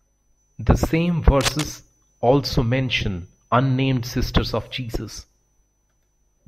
The same verses also mention unnamed sisters of Jesus.